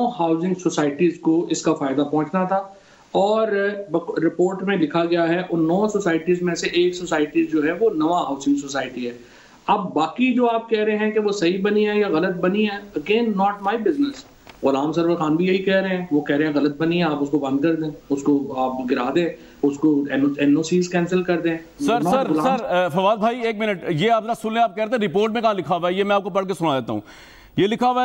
housing societies को इसका फायदा पहुंचना था और रिपोर्ट में लिखा गया है उन नौ सोसाइटीज में से एक सोसाइटी जो है वो नवा हाउसिंग सोसाइटी है अब बाकी जो आप कह रहे हैं कि वो सही बनी है या गलत बनी है again not my business Ghulam Sarwar Khan भी यही कह रहे हैं वो कह रहे हैं गलत बनी है आप उसको बंद कर दें उसको आप गिरा दें उसको एनओसीज कैंसिल कर दें सर सर सर फवाद भाई एक मिनट ये आप ना सुन लें आप कह रहे थे रिपोर्ट में कहा लिखा हुआ है ये मैं आपको पढ़ के सुना देता हूँ ये लिखा हुआ